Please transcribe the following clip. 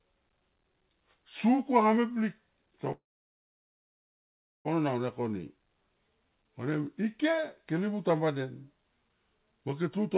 suku anga me blik son vanon au nia ko ni vanem ike ke livu tamba den mo ke tutor